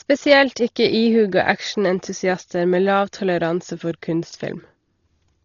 Spesielt ikke ihuga actionentusiaster med lav toleranse for kunstfilm.